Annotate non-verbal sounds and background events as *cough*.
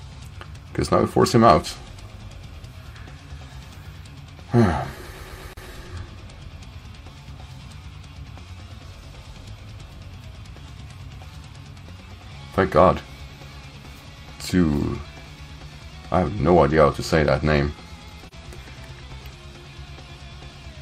Because now we force him out. *sighs* Hmm. Thank God. To I have no idea how to say that name.